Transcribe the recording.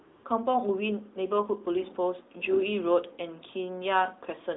Kampong Ubi Neighbourhood Police Post Joo Yee Road and Kenya Crescent